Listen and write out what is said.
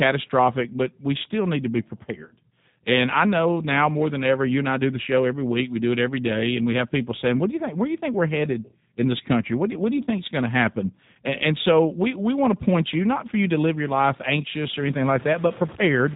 catastrophic, but we still need to be prepared. And I know now more than ever, you and I do the show every week. We do it every day, and we have people saying, "What do you think? Where do you think we're headed?" in this country. What do, what do you think is going to happen? And, and, so we, we want to point you, not for you to live your life anxious or anything like that, but prepared